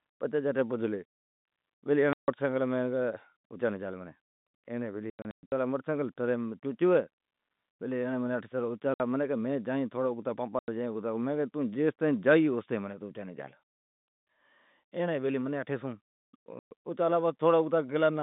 پچھی جٹھی پجلی۔ مین این کیلی بیلی اچانی جا منین، ٹھریم چچ ھوی، ایڑین منین کیلی مین اٹھی اگتا جائین پنپا تائین۔ مین این کیلی جیستائین تون جیئی اوستائین منین اچانی چال۔ ھو اگتا جتی